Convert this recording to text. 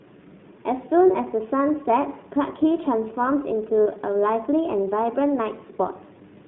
as soon as the sun sets Clarke Quay transforms into a lively and vibrant night spot